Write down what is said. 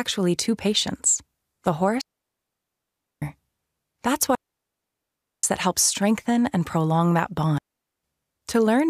actually two patients the horse owner. That's why that helps strengthen and prolong that bond. To learn